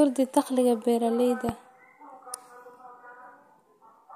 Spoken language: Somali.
Kordhi dakhliga beeralayda.